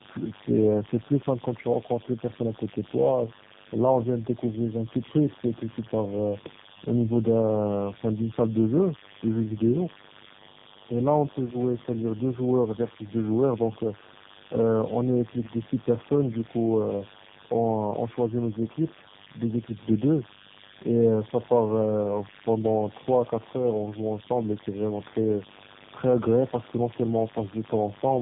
plus c'est c'est plus fun quand tu rencontres les personnes à côté de toi. Là, on vient de découvrir un petit truc, c'est que tu pars euh, au niveau d'un enfin d'une salle de jeu, de jeux vidéo. Et là, on peut jouer, c'est-à-dire deux joueurs versus deux joueurs. Donc, euh, euh, on est une clique de six personnes. Du coup, euh, on, on choisit nos équipes, des équipes de deux. Et euh, ça part euh, pendant trois à quatre heures. On joue ensemble et c'est vraiment très, très agréable parce que non seulement on passe du temps ensemble,